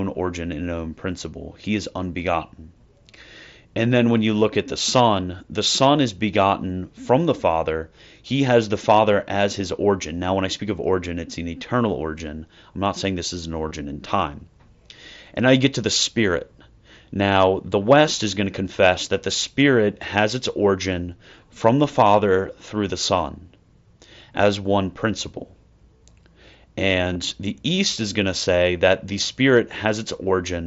origin and own principle. He is unbegotten. And then when you look at the Son, the Son is begotten from the Father. He has the Father as his origin. Now, when I speak of origin, it's an eternal origin. I'm not saying this is an origin in time. And now you get to the Spirit. Now, the West is going to confess that the Spirit has its origin from the Father through the Son as one principle. And the East is going to say that the Spirit has its origin